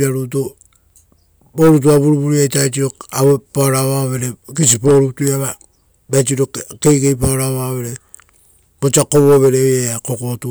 vorutuva vuruvuruia vaisoro kakipaoro avaovere gisipo rutu vaisiro keikeipaoro avaoevere vosa kouovere oira eira kokotu.